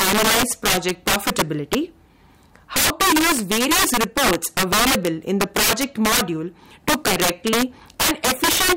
analyze project profitability how to use various reports available in the project module to correctly and efficiently